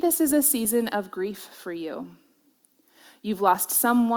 this is a season of grief for you. You've lost someone